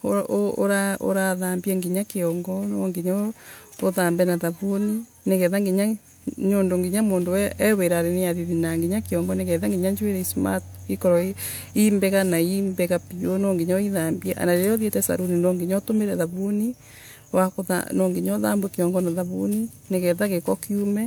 urathambia nginya kiongo nwanginya withambe nayo, nondu nginya mundu e wira niathithiraga nigetha nginya kiongo njwuiri ikorwe ii mbega na imbega piu nwanginya uithambie. Anariria uthiete saluni nwanginya utumire thavuni, nwanginya uthambie kiango na thavuni nigetha giiko kiume